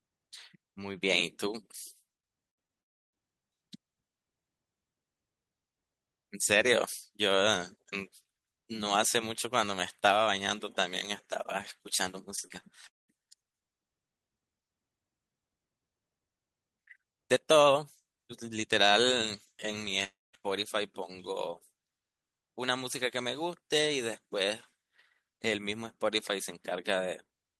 Muy bien, ¿y tú? En serio, yo eh, n- no hace mucho cuando me estaba bañando también estaba escuchando música. De todo, literal, en mi Spotify pongo una música que me guste y después el mismo Spotify se encarga de,